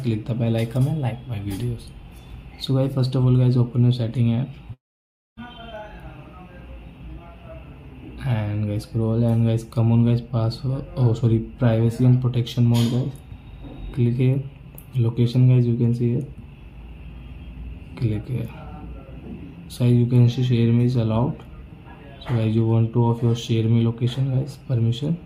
click the bell icon and like my videos so guys first of all guys open your setting app scroll and guys come on guys password और sorry privacy and protection mode guys click है location guys you can see है click है size you can see share me is allowed so guys you want to off your share me location guys permission